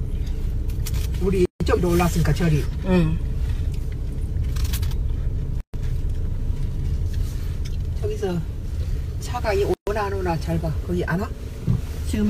우리 이쪽으로 올랐으니까 저리 응. 저기서 차가 이 오나 안 오나 잘봐 거기 안 와? 지금